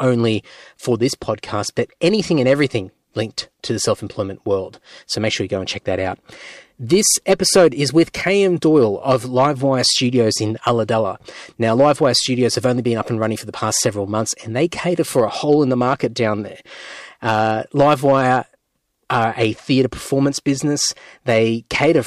only for this podcast, but anything and everything linked to the self employment world. So make sure you go and check that out. This episode is with KM Doyle of Livewire Studios in Ulladulla. Now, Livewire Studios have only been up and running for the past several months and they cater for a hole in the market down there. Uh, Livewire are a theatre performance business. They cater